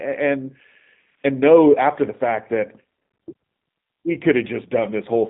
and and know after the fact that we could have just done this whole